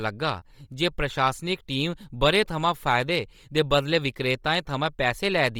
लग्गा जे प्रशासनिक टीम ब'रें थमां फायदे दे बदलै विक्रेताएं थमां पैहे लै